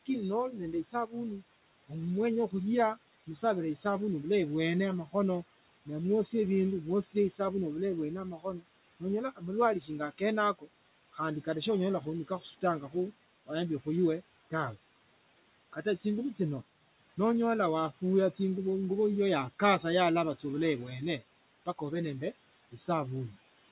lakini nonumishila esabuni nowenya khulia uisabile esabuni bulayi bwene amakhono nousia bindu, nousia sabuni bulayi bulayi bwene amakhono no onyola bulalwe shinga kene yako khandi so onyola kakhusutakho aembi khuiwe tawe, kata chingubo chino noonyola wafue chingubo, ingubi yiyo ya khaksia yakhalaba bulayi bwene mpaka ubee nende esabuni